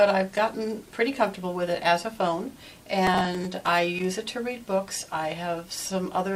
but I've gotten pretty comfortable with it as a phone and I use it to read books. I have some other